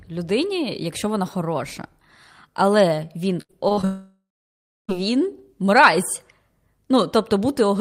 людині, якщо вона хороша. Але він огидний він мразь. Ну, тобто, бути